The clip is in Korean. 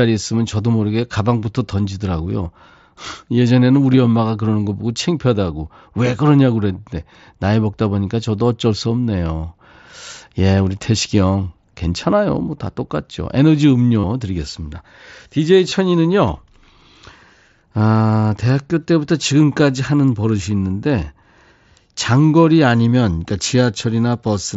있으면 저도 모르게 가방부터 던지더라고요. 예전에는 우리 엄마가 그러는 거 보고 창피하다고 왜 그러냐고 그랬는데 나이 먹다 보니까 저도 어쩔 수 없네요. 예, 우리 태식이 형 괜찮아요. 뭐 다 똑같죠. 에너지 음료 드리겠습니다. DJ 천이는요. 아, 대학교 때부터 지금까지 하는 버릇이 있는데 장거리 아니면 그러니까 지하철이나 버스나